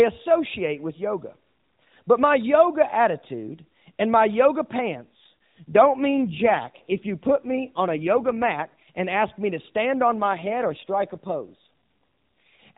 associate with yoga. But my yoga attitude and my yoga pants don't mean jack if you put me on a yoga mat and ask me to stand on my head or strike a pose.